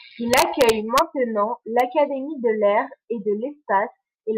Il accueille maintenant l'Académie de l'air et de l'espace et